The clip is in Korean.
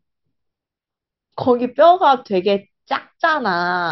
거기 뼈가 되게 작잖아.